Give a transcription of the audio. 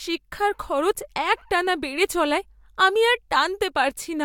শিক্ষার খরচ একটানা বেড়ে চলায় আমি আর টানতে পারছি না।